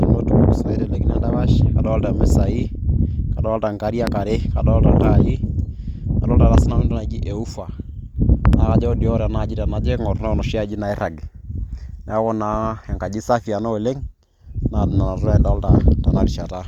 notebook naitelekino endapash. Adolta imisai. Adolta nkariak are. Adolta iltai. Adolta na sinanu entoki naji ewufa, na kajo doi ore enaaji tenajo aing'or, na noshi aji nairragi. Neeku naa enkaji safi ena oleng' na nena tokiting' ta adolta tenarishata